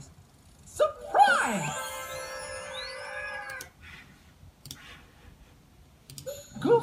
Surprise!